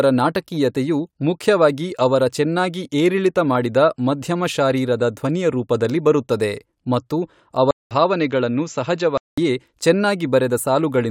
ನಾಟಕೀಯತೆಯು ಮುಖ್ಯವಾಗಿ ಅವರ ಚೆನ್ನಾಗಿ ಏರಿಳಿತಮಾಡಿದ ಮಧ್ಯಮ ಶಾರೀರದ ಧ್ವನಿಯ ರೂಪದಲ್ಲಿ ಬರುತ್ತದೆ, ಮತ್ತು ಅವರ ಭಾವನೆಗಳನ್ನು ಸಹಜವಾಗಿಯೇ ಚೆನ್ನಾಗಿ ಬರೆದ ಸಾಲುಗಳಿಂದ